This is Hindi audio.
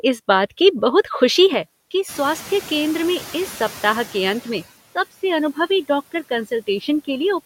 इस बात की बहुत खुशी है कि स्वास्थ्य केंद्र में इस सप्ताह के अंत में सबसे अनुभवी डॉक्टर कंसल्टेशन के लिए